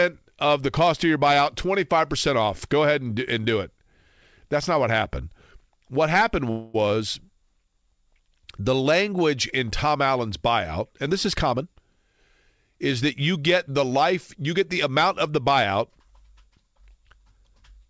of the cost of your buyout, 25% off. Go ahead and do, and do it. That's not what happened. What happened was the language in Tom Allen's buyout, and this is common, is that you get the life, you get the amount of the buyout